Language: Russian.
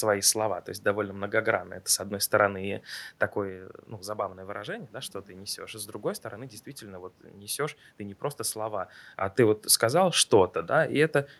свои слова, то есть довольно многогранно. Это, с одной стороны, такое, ну, забавное выражение, да, что ты несешь, и с другой стороны, действительно, вот несешь ты не просто слова, а ты вот сказал что-то, да, и это